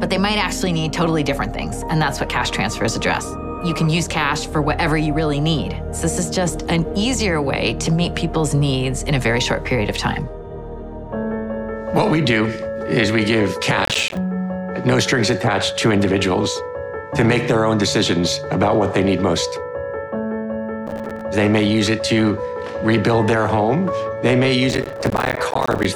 but they might actually need totally different things, and that's what cash transfers address. You can use cash for whatever you really need. So this is just an easier way to meet people's needs in a very short period of time. What we do is we give cash, no strings attached to individuals to make their own decisions about what they need most. They may use it to rebuild their home. They may use it to buy a car because